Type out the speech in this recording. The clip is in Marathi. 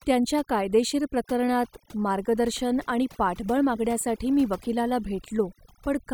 त्यांच्या कायदेशीर प्रकरणात मार्गदर्शन आणि पाठबळ मागण्यासाठी मी वकिलाला भेटलो, पण